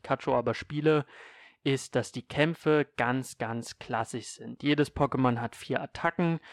Pikachu aber spiele ist, dass die Kämpfe ganz, ganz klassisch sind. Jedes Pokémon hat vier Attacken,